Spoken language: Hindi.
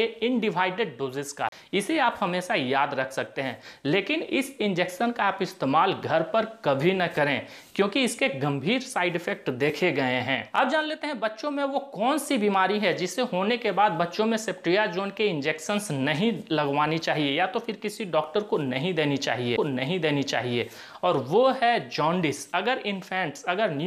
इन डिवाइडेड डोजेस का इसे आप हमेशा याद रख सकते हैं लेकिन इस इंजेक्शन का आप इस्तेमाल घर पर कभी ना करें क्योंकि इसके गंभीर साइड इफेक्ट देखे गए हैं अब जान लेते हैं बच्चों में वो कौन सी बीमारी है जिसे होने के बाद बच्चों में सेप्टिया जोन के इंजेक्शन नहीं लगवानी चाहिए या तो फिर किसी डॉक्टर को नहीं देनी चाहिए और वो है जॉन्डिस अगर इन्फेंट्स अगर